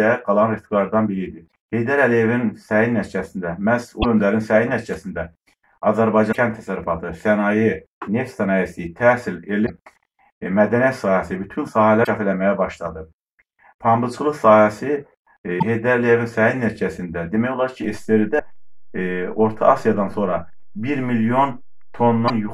qalan respublikalardan biri idi. Heydər Əliyevin səyi nəticəsində, məhz Ulu Öndərin səyi nəticəsində Azərbaycanda kənd təsərrüfatı, sənaye, neft sənayesi, təhsil, elm, E, mədəniyyət sahəsi, bütün sahələr inkişaf eləməyə başladı. Pambıqçılıq sahəsi e, Heydər Əliyevin səyi nəticəsində demək olar ki, SSRİ-də e, Orta Asiyadan sonra 1 milyon tondan